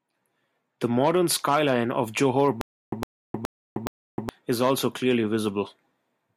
The modern skyline of Johor is also clearly visible.